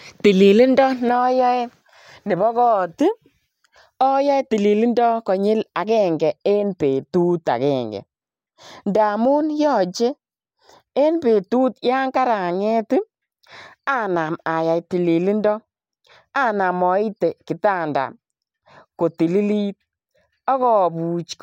Tililindo noyoe nebo kot i ayae tililindo konyil agenge en betut agenge. Ndamun yache, en betut yon karanget ii, anam ayai tililindo. Anam aite kitanda kotililit ak abuch